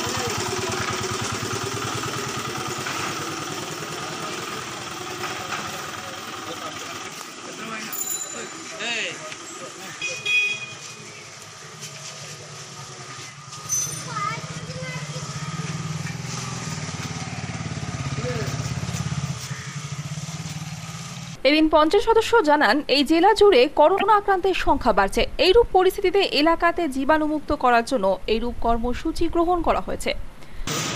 Hey! এদিন পঞ্চাশ সদস্য জানান এই জেলা জুড়ে করোনা আক্রান্তের সংখ্যা বাড়ছে এইরূপ পরিস্থিতিতে এলাকাতে জীবাণুমুক্ত করার জন্য এইরূপ কর্মসূচি গ্রহণ করা হয়েছে